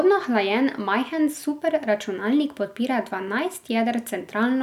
Vodno hlajen majhen superračunalnik podpira dvanajst jeder centralno